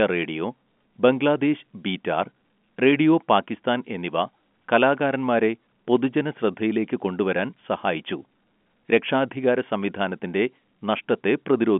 Radio, Bangladesh Betar, radio Pakistan എന്നിവ കലാകാരന്മാരെ പൊതുജനശ്രദ്ധയിലേക്ക് കൊണ്ടുവരാൻ സഹായിച്ചു, രക്ഷാധികാര സംവിധാനത്തിന്റെ നഷ്ടത്തെ പ്രതിരോധിച്ചു.